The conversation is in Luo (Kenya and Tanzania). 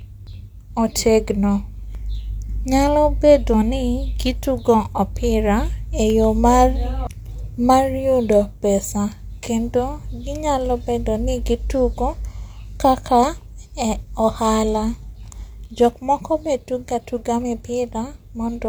maotegno. Nyalo bedoni gitugo opira e yor mar yudo pesa kendo ginyalo bedoni gitugo kaka ohala. Jokmoko be tuga atuga mipira mondo